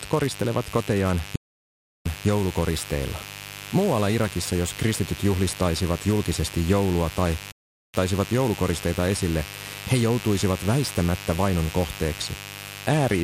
koristelevat kotejaan joulukoristeilla. Muualla Irakissa, jos kristityt juhlistaisivat julkisesti joulua tai laittaisivat joulukoristeita esille, he joutuisivat väistämättä vainon kohteeksi.